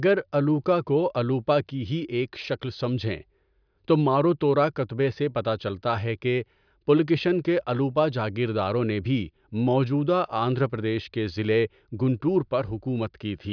اگر 'الوکا' کو 'الوپا' کی ہی ایک شکل سمجھیں، تو ماروتورا کتبے سے پتہ چلتا ہے کہ پُلکیشن کے الوپا جاگیرداروں نے بھی موجودہ آندھرا پردیش کے ضلع گنٹور پر حکومت کی تھی۔